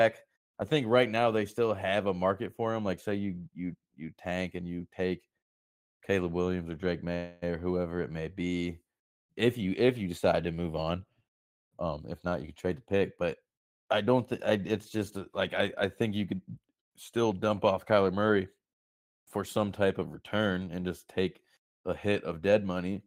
back I think right now they still have a market for him. Like say you you you tank and you take Caleb Williams or Drake Maye or whoever it may be, if you if you decide to move on. Um, if not, you could trade the pick. But I don't I it's just uh, like I, I think you could still dump off Kyler Murray for some type of return and just take a hit of dead money.